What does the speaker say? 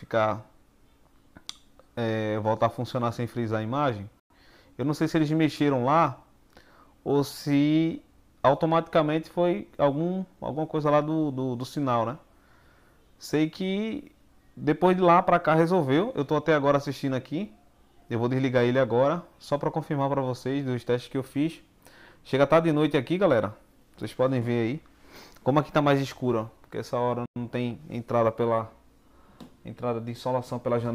ficar é, voltar a funcionar sem frisar a imagem? Eu não sei se eles mexeram lá ou se automaticamente foi algum, alguma coisa lá do, do, do sinal, né? Sei que depois de lá para cá resolveu. Eu estou até agora assistindo aqui. Eu vou desligar ele agora, só para confirmar para vocês dos testes que eu fiz. Chega tarde de noite aqui, galera. Vocês podem ver aí. Como aqui está mais escuro, porque essa hora não tem entrada pela entrada de insolação pela